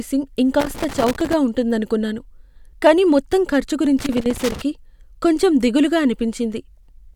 Servicing ఇంకాస్త చౌకగా ఉంటుందనుకున్నాను, కానీ మొత్తం ఖర్చు గురించి వినేసరికి కొంచెం దిగులుగా అనిపించింది.